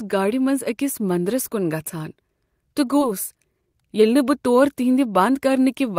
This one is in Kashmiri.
گاڑِ منٛزأکس منٛدرس کن گژھان تہٕ گوس مایوٗس ییٚلہ نہٕ بہٕ تور تہنٛد بنٛد کرنہٕ كہِ